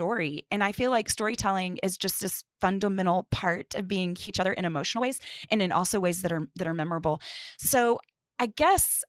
story. And I feel like storytelling is just this fundamental part of being human. each other in emotional ways and in also ways that are that are memorable. So I guess